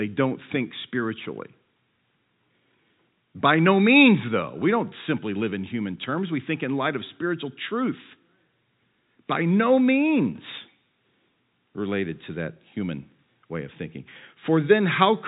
They don't think spiritually. By no means, though, we don't simply live in human terms. We think in light of spiritual truth by no means related to that human way of thinking. For then, how